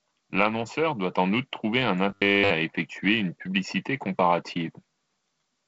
L’annonceur doit en outre trouver un intérêt à effectuer une publicité comparative.